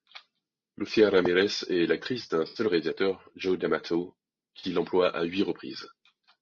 Lucía Ramírez est l'actrice d'un seul réalisateur, Joe D'Amato, qui l'emploie à huit reprises.